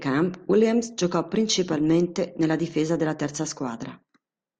camp, Williams giocò principalmente nella difesa della terza squadra.